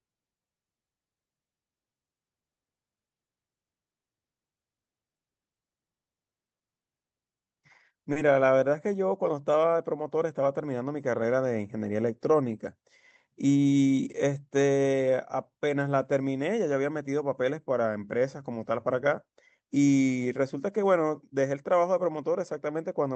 Mira, la verdad es que yo cuando estaba de promotor estaba terminando mi carrera de ingeniería electrónica y este apenas la terminé, ya yo había metido papeles para empresas como tal para acá y resulta que bueno, dejé el trabajo de promotor exactamente cuando